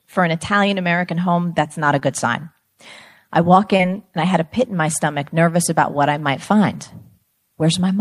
for an Italian American home, that's not a good sign. I walk in and I had a pit in my stomach, nervous about what I might find. Where's my